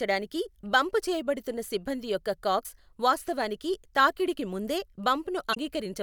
Bump చేయబడుతున్న సిబ్బంది యొక్క కాక్స్ వాస్తవానికి తాకిడికి ముందే బంప్ ను అంగీకరించవచ్చు.